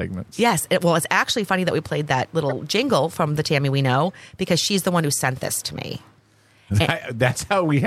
segments. Yes. It, well, it's actually funny that we played that little jingle from the Tammy we know because she's the one who sent this to me. that's how we